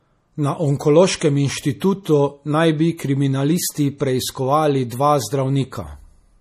Na onkološkem inštitutu naj bi kriminalisti preiskovali dva zdravnika.